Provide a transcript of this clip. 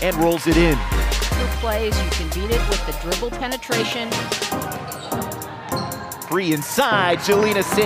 and rolls it in. Two plays, you can beat it with the dribble penetration three inside. Jelena